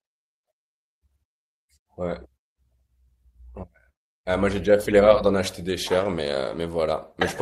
ouais. Ah, moi j'ai déjà fait l'erreur d'en acheter des chers, mais, euh, mais voilà. Mais je